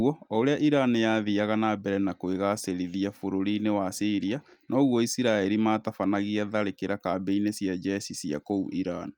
o ũrĩa Iran yathiaga na mbere na kwĩgacĩrithia bũrũri-inĩ wa Syria noguo Isiraĩri matabanagia tharĩkĩra kambĩ-inĩ cia jeshi cia kũu Iran